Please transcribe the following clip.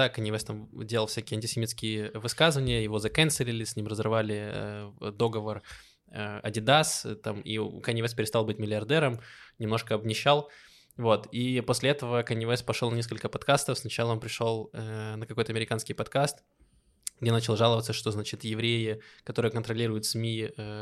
да, Канни Вест там делал всякие антисемитские высказывания, его заканцелили, с ним разорвали э, договор э, Adidas, там, и Канни Вест перестал быть миллиардером, немножко обнищал. Вот, и после этого Kanye West пошел на несколько подкастов. Сначала он пришел э, на какой-то американский подкаст, где начал жаловаться, что, значит, евреи, которые контролируют СМИ, э,